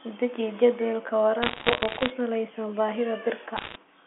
Deji jadwalka waraabka oo ku salaysan baahida dhirta.